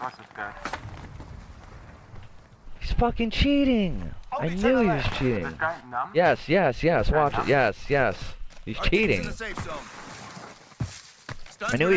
watch this guy fucking cheating! I knew he was cheating. Yes, yes, yes. Watch it. Yes, yes. He's cheating. I knew he